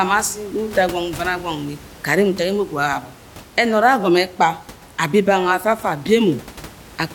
emo ntak emo ula baboo ẹnọnọ ye agọmọ ekpa abi bang nulẹ afafa bi emo